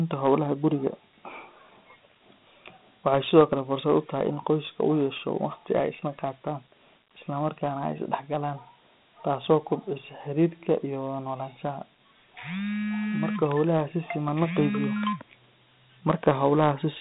howlaha guriga waxay sidoo kale fursad u tahay in qoyska uu yeesho waqti ay isla qaataan, isla markaana ay isdhexgalaan, taas oo kobcisa xiriirka iyo wada noolaanshaha. Marka howlaha si